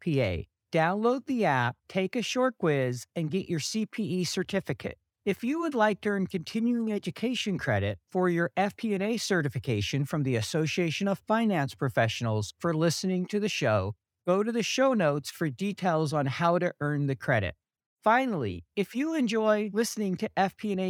FPA. Download the app, take a short quiz, and get your CPE certificate. If you would like to earn continuing education credit for your FP&A certification from the Association of Finance Professionals for listening to the show, go to the show notes for details on how to earn the credit. Finally, if you enjoy listening to FP&A